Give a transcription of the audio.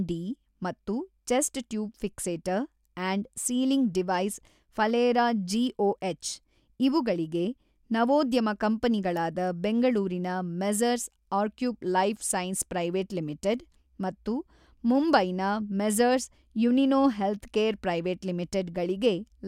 D ಮತ್ತು chest tube fixator and sealing device ಫಲೇರಾಜಿಒಎಚ್ ಇವುಗಳಿಗೆ ನವೋದ್ಯಮ ಕಂಪನಿಗಳಾದ ಬೆಂಗಳೂರಿನ ಮೆಸರ್ಸ್ ಆರ್ಕ್ಯೂಪ್ ಲೈಫ್ ಸೈನ್ಸ್ ಪ್ರೈವೇಟ್ ಲಿಮಿಟೆಡ್ ಮತ್ತು ಮುಂಬೈನ ಮೆಸರ್ಸ್ ಯುನಿನೊ ಹೆಲ್ತ್ ಕೇರ್ ಪ್ರೈವೇಟ್ ಲಿಮಿಟೆಡ್ ಗಳಿಗೆ